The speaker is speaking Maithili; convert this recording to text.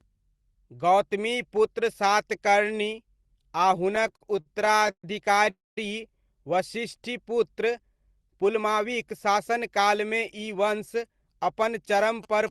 गौतमीपुत्र सातकर्णी आ हुनक उत्तराधिकारी वसिष्ठीपुत्र पुलमावीक शासनकालमे ई वंश अपन चरम पर पहुँचल।